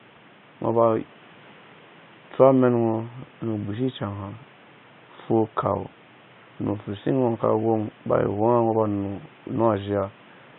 ungo ba utsua amɛngo nu ugbishi ichang nga upfu ukau nu upfur singo aka ghong aba aghonga ngo, uba unu unu azhea